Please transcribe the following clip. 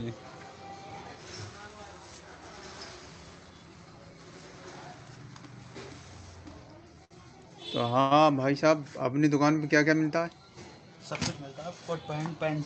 है तो हाँ भाई साहब अपनी दुकान पे क्या क्या मिलता है सब कुछ मिलता है कोट पैंट पैंट